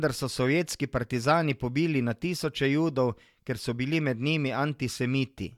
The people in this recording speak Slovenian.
so sovjetski partizani pobili na tisoče Judov, ker so bili med njimi antisemiti.